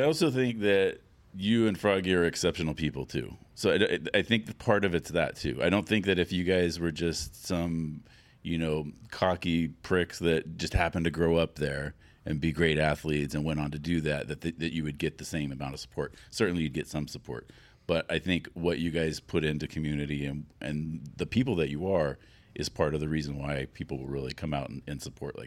I also think that you and Froggy are exceptional people too. So I, I think part of it's that too. I don't think that if you guys were just some, you know, cocky pricks that just happened to grow up there and be great athletes and went on to do that, that, th- that you would get the same amount of support. Certainly you'd get some support. But I think what you guys put into community and, and the people that you are is part of the reason why people will really come out and, and support like